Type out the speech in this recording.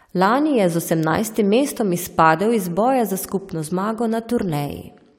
Lani je z osemnajstim mestom izpadel iz boja za skupno zmago na turneji.